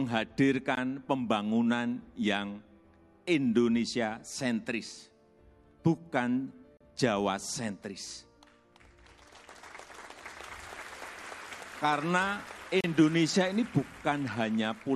menghadirkan pembangunan yang Indonesia sentris, bukan Jawa sentris. Karena Indonesia ini bukan hanya Pulau